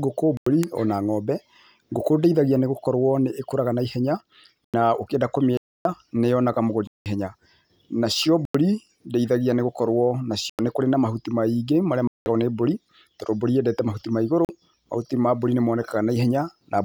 ngũkũ, mbũri, o na ng'ombe, ngũkũ ndĩithagia nĩ gũkorwo nĩĩkũraga na ihenya, na ũkĩenda kũmĩendia, nĩyonaga, mũgũri ihenya. Nacio mbũri, ndĩithagia nĩ gũkorwo nacio nĩ kũrĩ na mahuti maa-ingĩ, marĩa marĩagwo nĩ mbũri, tondũ mbũri yendete mahuti ma igũrũ, mahuti ma mbũrĩ nĩmonekaga na ihenya, na